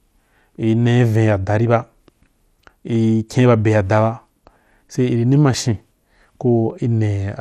ineiven ya da rib a, i kini babe ya da ba. se iri ne mashin ko ne